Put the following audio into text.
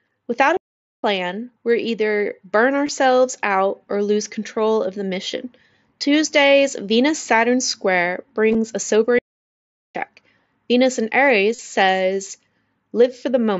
Without plan, we're either burn ourselves out or lose control of the mission. Tuesday's Venus Saturn square brings a sobering check. Venus in Aries says, live for the